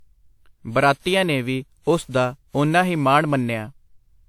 ਬਰਾਤੀਆਂ ਨੇ ਵੀ ਉਸ ਦਾ ਉਨਾ ਹੀ ਮਾਣ ਮੰਨਿਆ।